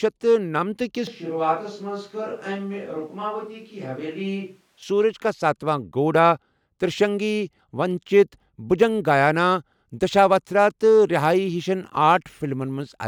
شیٚتھ تہٕ نمنتھ کِس شُروٗعاتس منٛز کٔر أمہِ رُکماؤتی کی حَویلی، سوٗرج کا ستواں گھوڑا، تِرٛشگنی، ونچِت، بُھجنگایانا دشاوتھارا تہٕ رِہایی ہِشن آرٹ فِلمن منٛز